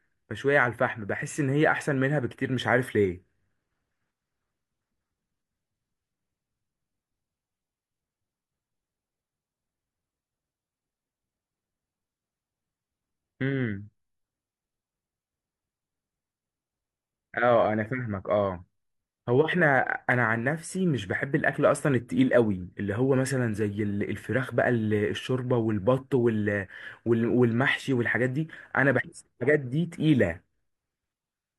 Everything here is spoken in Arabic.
مشوية على الفحم بحس إن هي أحسن منها بكتير مش عارف ليه امم اه انا فاهمك اه هو احنا انا عن نفسي مش بحب الاكل اصلا التقيل قوي اللي هو مثلا زي ال- الفراخ بقى ال- الشوربه والبط وال وال- والمحشي والحاجات دي انا بحس الحاجات دي تقيله